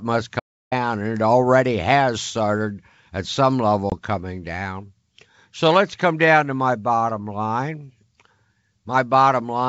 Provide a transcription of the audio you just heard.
must come down, and it already has started at some level coming down. So let's come down to my bottom line. My bottom line